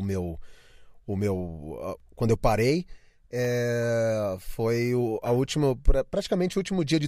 o, meu o meu ah, quando eu parei, é, foi o, a última pra, praticamente o último dia de